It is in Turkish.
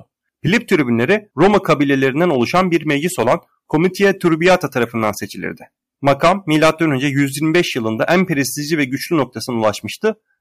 Pleb tribünleri Roma kabilelerinden oluşan bir meclis olan Comitia Turbiata tarafından seçilirdi. Makam M.Ö. 125 yılında en prestijli ve güçlü noktasına ulaşmıştı.